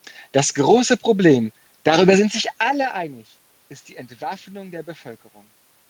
Das große Problem, darüber sind sich alle einig, ist die Entwaffnung der Bevölkerung.